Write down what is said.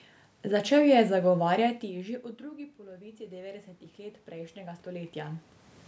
Začel jo je zagovarjati že v drugi polovici devetdesetih let prejšnjega stoletja.